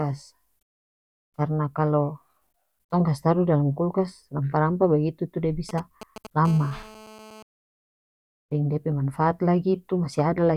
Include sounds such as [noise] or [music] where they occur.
karena kalo tong kase taru dalam kulkas rampah rampah bagitu tu dia bisa lama [noise] deng dia pe manfaat lagi tu masih ada